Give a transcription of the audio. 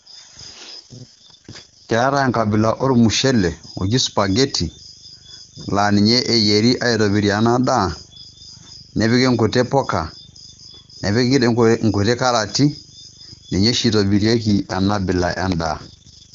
ketai nkabilaa omuchelee oji supagetii laa linye eiyeri aitobirr ena endaa nepikii nkitii buukaa, nepikii nkulee karaati. Ninye sii eitobirieki ena abilaa endaa.